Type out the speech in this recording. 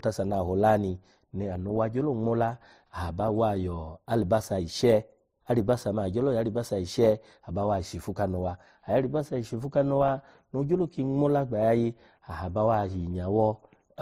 otasa na hola ni, ni anowa gyolo ngmola aha abawa yo alibasa yishe, aribasa man agyo ya aribasa yishe abawa shifu kanowa aya aribasa shifu kanowa no ogyolo ki ngmola gbayayi aha bawa hi inyawo